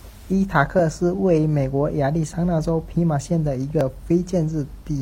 伊塔克是位于美国亚利桑那州皮马县的一个非建制地